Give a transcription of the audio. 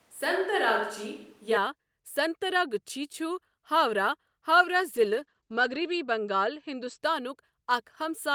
سنتراگچی، یا سنتراگچھی چھُ ہاورہ، ہاورہ ضلعہٕ، مغربی بنگال، ہندوستانُک اکھ ہَمسٲے